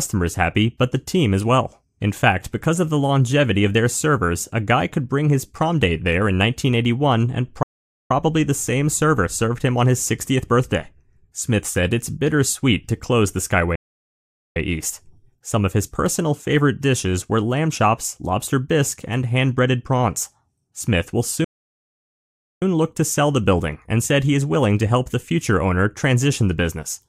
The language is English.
customers happy, but the team as well. In fact, because of the longevity of their servers, a guy could bring his prom date there in 1981 and probably the same server served him on his 60th birthday. Smith said it's bittersweet to close the Skyway East. Some of his personal favorite dishes were lamb chops, lobster bisque, and hand breaded prawns. Smith will soon look to sell the building and said he is willing to help the future owner transition the business.